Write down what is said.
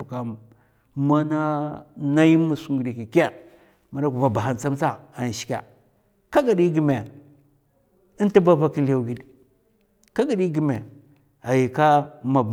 bkam. mana nai mum su nghidè kèkkè madok ba bahan tsam tsam an shika ka gad è gimè ntba vak in lèw ghid, ka gad è gimè? Ai ka ma ba